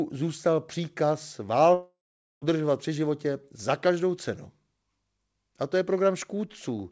zůstal příkaz, válku udržovat při životě za každou cenu. A to je program škůdců,